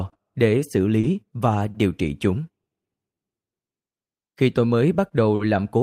để xử lý và điều trị chúng. Khi tôi mới bắt đầu làm cố